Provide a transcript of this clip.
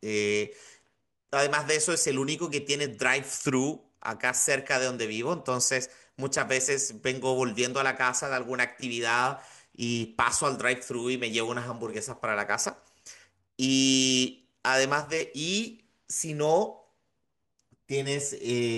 Eh, Además de eso, es el único que tiene drive-thru acá cerca de donde vivo. Entonces, muchas veces vengo volviendo a la casa de alguna actividad y paso al drive-thru y me llevo unas hamburguesas para la casa. Y además de, y si no, tienes, eh,